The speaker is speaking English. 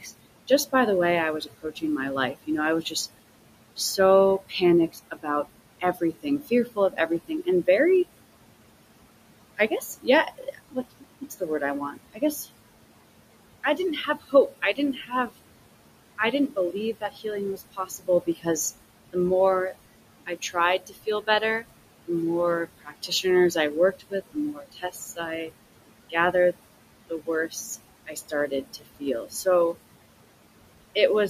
just by the way I was approaching my life. You know, I was just so panicked about everything, fearful of everything, and very, I guess, yeah, what what's the word I want? I guess I didn't have hope. I didn't have I didn't believe that healing was possible because the more I tried to feel better, the more practitioners I worked with, the more tests I gathered, the worse I started to feel. So it was